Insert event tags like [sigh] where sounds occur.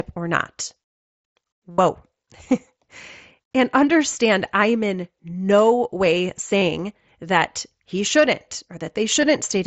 or not. Whoa. [laughs] and understand I'm in no way saying that he shouldn't or that they shouldn't stay